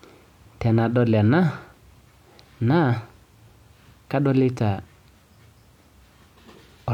tenadol ena naa kadolita